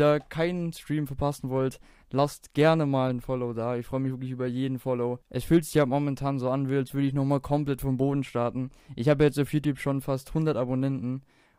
da keinen Stream verpassen wollt, lasst gerne mal ein Follow da. Ich freue mich wirklich über jeden Follow. Es fühlt sich ja momentan so an, als würde ich nochmal komplett vom Boden starten. Ich habe jetzt auf YouTube schon fast 100 Abonnenten.